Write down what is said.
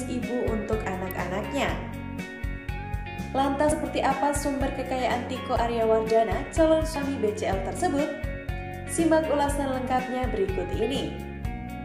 ibu untuk anak-anaknya. Lantas seperti apa sumber kekayaan Tiko Aryawardana, calon suami BCL tersebut? Simak ulasan lengkapnya berikut ini.